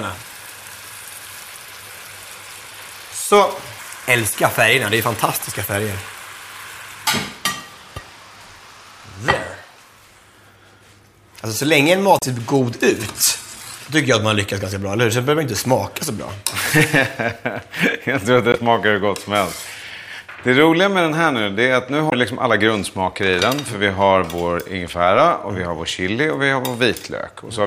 Så. Älskar färgerna. Det är fantastiska färger. There. Alltså, så länge en mat ser typ god ut tycker jag att man lyckas ganska bra. Eller hur? Sen behöver det inte smaka så bra. jag tror att det smakar hur gott som helst. Det roliga med den här nu det är att nu har liksom alla grundsmaker i den. För vi har vår ingefära, och vi har vår chili och vi har vår vitlök. Och så har